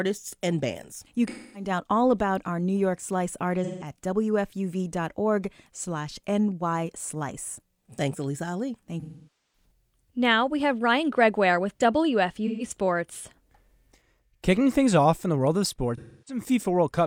artists and bands. You out all about our New York Slice artists at wfuv.org slash nyslice. Thanks, Alisa Ali. Thank Now we have Ryan Gregoire with WFUV Sports. Kicking things off in the world of sports, FIFA World Cup